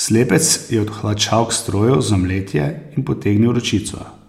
Slepec je odhlačal k stroju za mletje in potegnil ročico.